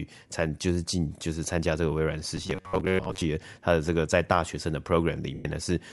参，就是进就是参加这个微软实习的 program 啊。我记得它的这个在大学生的 program 里面呢是